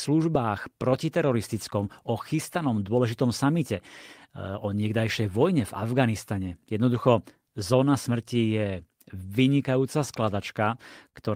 službách, protiteroristickom, o chystanom dôležitom samite, e, o niekdajšej vojne v Afganistane. Jednoducho, zóna smrti je vynikajúca skladačka,